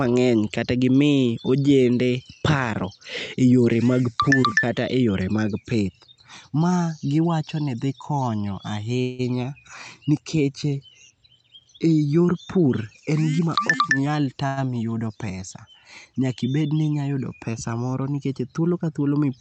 mang'eny kata gimi ojende paro e yore mag pur kata e yore mag pith. Ma giwacho ni dhi konyo ahinya nikech e yor pur, en gima ok nyal tami yudo pesa. Nyaka ibed ni inya yudo pesa moro nikech thuolo ka thuolo